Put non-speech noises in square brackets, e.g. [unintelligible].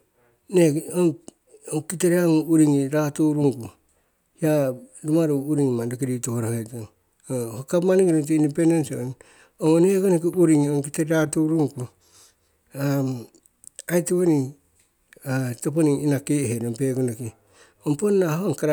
Neki ong, ong kitoriya ngung urigi raturungku, hiya, rumaru uri ngi manni roki rituhuro hetong. Ho gavmani [unintelligible] ong nekono ki urigi ong kitori raturungku, [hesitation] ai tiwoning, [hesitation] toponing inake'ehe rong pekono ki. Ong ponna ho ong crisisi